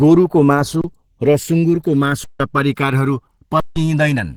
गोरुको मासु र सुँगुरको मासुका परिकारहरू पस्किइँदैनन्।